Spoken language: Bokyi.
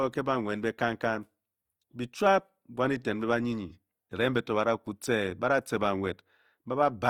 ke ba nwed mbe kankan, be chuap buan e-ten mbe banyinyin erenghe mbe to ba da kwu tce da tce ba nwed, ba ba